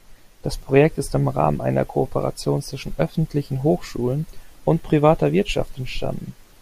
Das Projekt ist im Rahmen einer Kooperation zwischen öffentlichen Hochschulen und privater Wirtschaft entstanden.